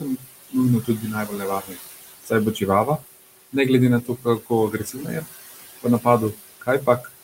nujno tudi najbolj nevarni, saj bo čivava, ne glede na to, kako agresivna je, v napadu kajpak